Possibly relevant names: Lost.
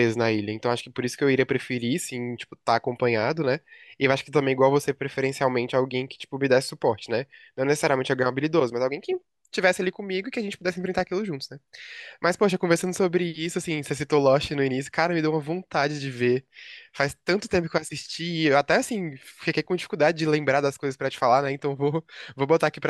na ilha, então acho que por isso que eu iria preferir, sim, tipo, estar acompanhado, né? E eu acho que também, igual você, preferencialmente, alguém que, tipo, me desse suporte, né? Não necessariamente alguém habilidoso, mas alguém que estivesse ali comigo e que a gente pudesse enfrentar aquilo juntos, né? Mas, poxa, conversando sobre isso, assim, você citou Lost no início, cara, me deu uma vontade de ver. Faz tanto tempo que eu assisti, e eu até, assim, fiquei com dificuldade de lembrar das coisas pra te falar, né? Então vou, vou botar aqui pra